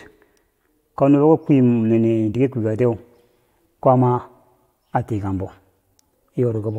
kom nubo ka bwi dike kwikatiye kwaama a tikanghebo yorikabou